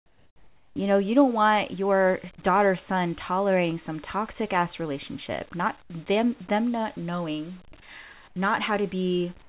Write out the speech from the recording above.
You know, you don't want your daughter son tolerating some toxic ass relationship, not them them not knowing not how to be